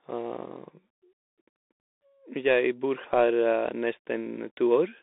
Jeg bor her nesten to år.